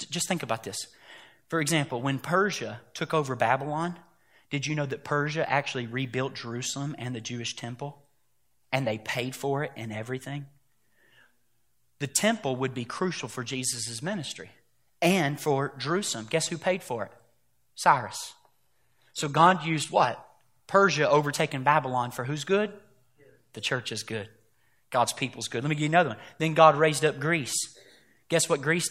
just think about this. For example, when Persia took over Babylon, did you know that Persia actually rebuilt Jerusalem and the Jewish temple? And they paid for it and everything? The temple would be crucial for Jesus' ministry and for Jerusalem. Guess who paid for it? Cyrus. So God used what? Persia overtaking Babylon for whose good? The church is good. God's people's good. Let me give you another one. Then God raised up Greece. Guess what Greece